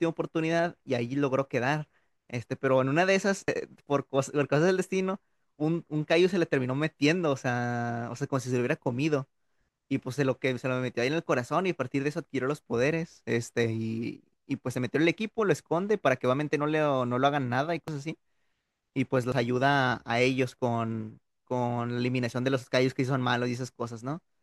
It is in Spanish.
oportunidad y ahí logró quedar. Este, pero en una de esas, se- por, cos- por cosas del destino, un, un callo se le terminó metiendo, o sea, o sea, como si se lo hubiera comido. Y pues se lo, que, se lo metió ahí en el corazón y a partir de eso adquirió los poderes. Este, y, y pues se metió en el equipo, lo esconde para que obviamente no, le, no lo hagan nada y cosas así y pues los ayuda a ellos con, con la eliminación de los callos que sí son malos y esas cosas, ¿no?